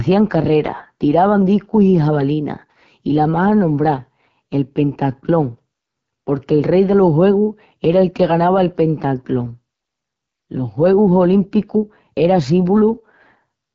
Hazían carreras, tiravan discu i javalina i, la más anombrá, el pentatlón, porque el rei delos Juegus era'l que ganava el Pentatlón. Los juegus Olimpicus eran símbolu